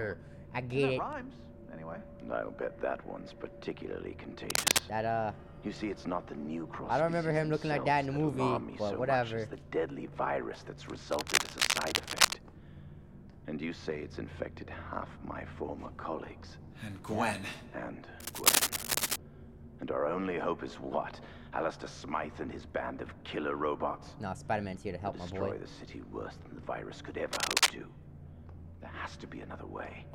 I get it. it. rhymes, anyway. I'll bet that one's particularly contagious. That, uh... You see, it's not the new cross. I don't remember him looking like that in the movie, but so whatever. It's the deadly virus that's resulted as a side effect. And you say it's infected half my former colleagues. And Gwen. And Gwen. And our only hope is what? Alistair Smythe and his band of killer robots? No, Spider-Man's here to help destroy my boy. Destroy the city worse than the virus could ever hope to. There has to be another way.